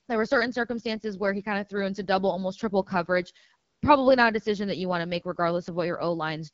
there were certain circumstances where he kind of threw into double, almost triple coverage. Probably not a decision that you want to make, regardless of what your O line's